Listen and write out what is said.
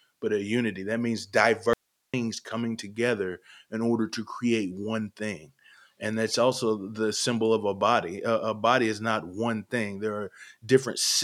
but a unity. That means diverse things coming together in order to create one thing. And that's also the symbol of a body. A, a body is not one thing. There are different